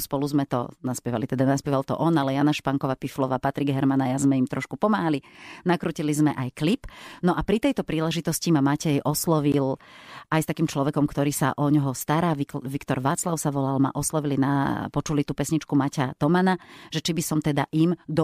spolu sme to naspievali, teda naspieval to on, ale Jana Španková, Piflova, Patrik Hermana, ja sme im trošku pomáhali. Nakrutili sme aj klip. No a pri tejto príležitosti ma Matej oslovil aj s takým človekom, ktorý sa o ňoho stará, Viktor Václav sa volal, ma oslovili na, počuli tú pesničku Maťa Tomana, že či by som teda im do